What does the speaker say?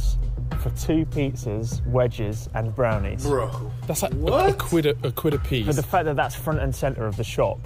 for two pizzas, wedges, and brownies. Bro, that's like a, a, quid a, a quid a piece. For the fact that that's front and centre of the shop